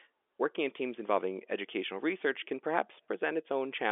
Working in teams involving educational research can perhaps present its own challenge